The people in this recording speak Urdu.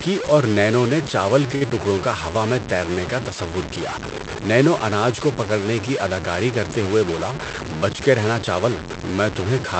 اور نینو نے چاول کے ٹکڑوں کا ہوا میں تیرنے کا تصور کیا۔ نینو اناج کو پکڑنے کی اداکاری کرتے ہوئے بولا، بچ کے رہنا چاول، میں تمھیں کھا